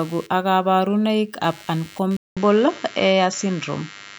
ak kaborunoik ab Uncombable hair syndrome